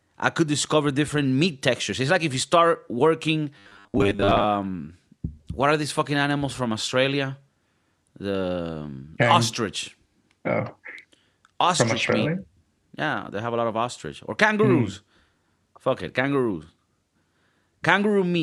I could discover different meat textures. It's like if you start working with um, what are these fucking animals from Australia? The um, ostrich. Oh. Ostrich meat. Yeah, they have a lot of ostrich or hmm. kangaroos. Mm. Fuck it, kangaroos. Kangaroo meat